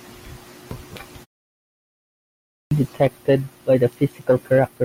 detected by the physical characteristics